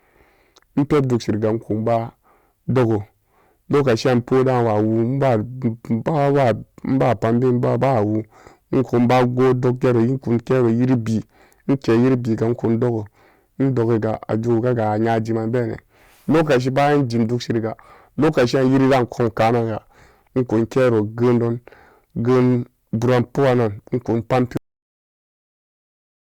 inpepdugshinga inkunba dogo lokaciyan poda wawu inba-mm-inbawu inba pampin inbu wun inkunba godg gero inkun kero nyiribi inkenyiribiga inkun dogo indogiya ajugukaga a nyajimanbene lokaci bayan jim dugshiriga lokaciyan nyiriden kom kananga inkunkero geundon geun duran po'an inkun pumpiro